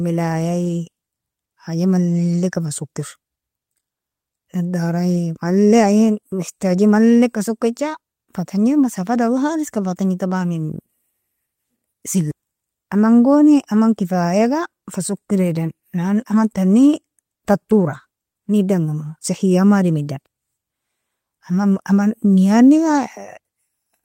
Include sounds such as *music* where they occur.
milayai, haja maleka fa soker nadarai maleka ayin mohtaji malika sokija fatanji masafa dawoi khalis fatanji taban *hesitation* in sigir amangoni amang kefiaga fasokira idan amantani tatura nedangemo sihiamo adam idan aman neiadniga *hesitation*